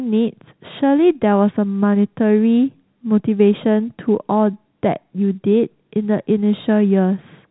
needs surely there was a monetary motivation to all that you did in the initial years